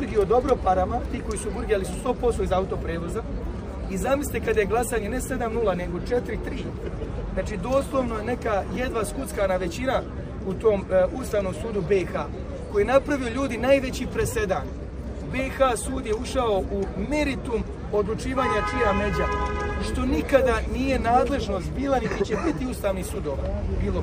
burgio dobro parama, ti koji su burgijali su 100% iz autoprevoza. I zamislite kada je glasanje ne 7-0, nego 4-3. Znači doslovno je neka jedva skuckana većina u tom e, Ustavnom sudu BiH koji je napravio ljudi najveći presedan. BiH sud je ušao u meritum odlučivanja čija međa, što nikada nije nadležnost bila niti će biti ustavni sudova, bilo